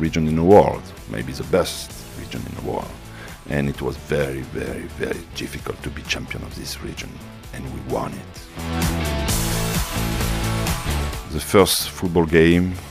region in the world, maybe the best region in the world. And it was very, very, very difficult to be champion of this region, and we won it. The first football game